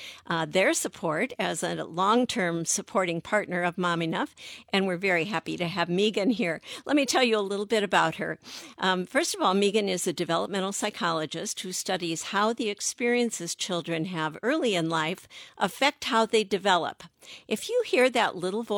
uh, their support as a long term supporting partner of Mom Enough. And we're very happy to have Megan here. Let me tell you a little bit about her. Um, first of all, Megan is a developmental psychologist psychologist who studies how the experiences children have early in life affect how they develop. If you hear that little